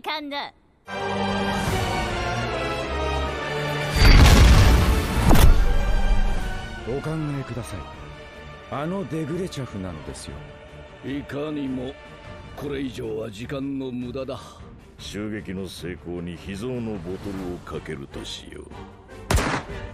間だお考えくださいあのデグレチャフなのですよいかにもこれ以上は時間の無駄だ襲撃の成功に秘蔵のボトルをかけるとしよう